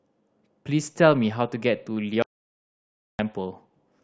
please tell me how to get to Leong Temple